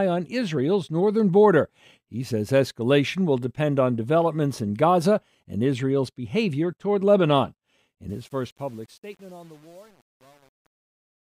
on Israel's northern border. He says escalation will depend on developments in Gaza and Israel's behavior toward Lebanon. In his first public statement on the war, Nasrallah said no one